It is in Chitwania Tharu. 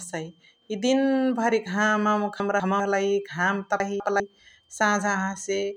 हशै । दिन भरी घम घमौ मा रहलही घम तपै । साझा हसे